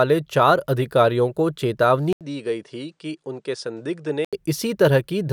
वाले चार अधिकारियों को चेतावनी दी गई थी कि उनके संदिग्ध ने इसी तरह की